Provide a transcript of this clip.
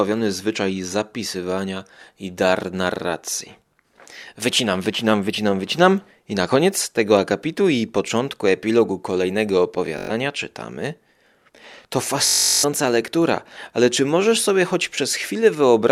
zwyczaj zapisywania i dar narracji. Wycinam, wycinam, wycinam, wycinam i na koniec tego akapitu i początku epilogu kolejnego opowiadania czytamy: To fascynująca lektura, ale czy możesz sobie choć przez chwilę wyobrazić